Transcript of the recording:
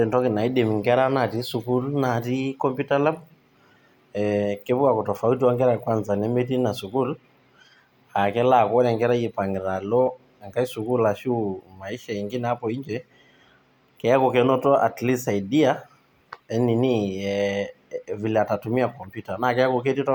etoki naidim nkera natii sukuul natii computer lab ee kepuo aaku tofauti ooh nkera kwanza nemetii ina sukuul aah ore kwanza ipangita aalo enkae sukuul ashu maisha ingine hapo nje keaku kenoto atleast pee aisaidia enini eeh vile atatumia computer neaku ketii